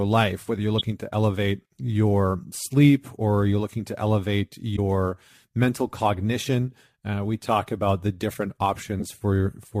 life, whether you're looking to elevate your sleep or you're looking to elevate your mental cognition. Uh, we talk about the different options for for